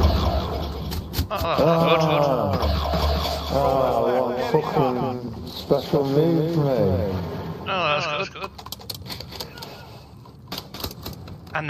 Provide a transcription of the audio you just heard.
so special moves made. Oh, that's good.